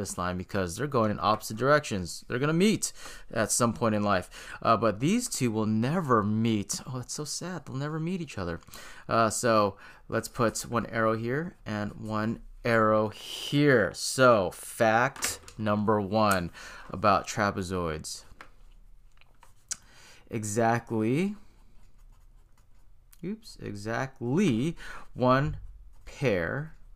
this line because they're going in opposite directions. They're going to meet at some point in life. Uh, but these two will never meet. Oh, that's so sad. They'll never meet each other. Uh, so let's put one arrow here and one arrow here. So fact number one about trapezoids. Exactly, oops, exactly one pair